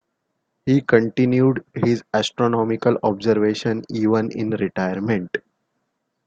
He continued his astronomical observations even in retirement.